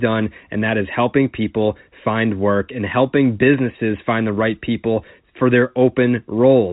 done, and that is helping people find work and helping businesses find the right people for their open roles.